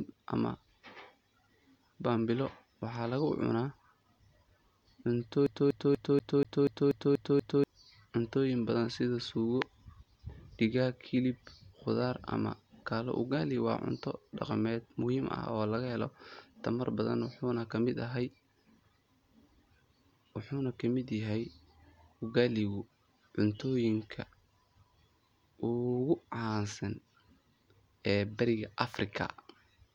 ama waaxan baabiilo waaxa lagu cuna cuntoyin baadan sidha sugo digaga, hilib, qudaar ama Ugali waa cunto daqamed muhim oo laga helo mar badaan waxuna ka mid yaaha Ugali dho cuntuyin ugu caansan ee bariga Africa